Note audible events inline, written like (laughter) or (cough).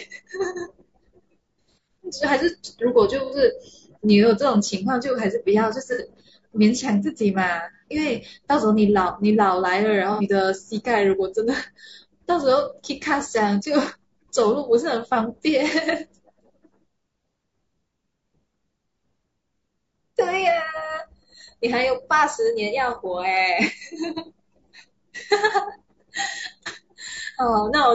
(laughs) 就还是如果就是你有这种情况，就还是不要就是勉强自己嘛，因为到时候你老你老来了，然后你的膝盖如果真的 (laughs) 到时候 k i 响就 (laughs) 走路不是很方便。(laughs) 对呀、你还有八十年要活哎、欸 (laughs) 哦，那我